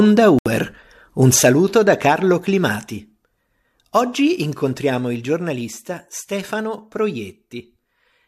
Onda Uer. Un saluto da Carlo Climati. Oggi incontriamo il giornalista Stefano Proietti.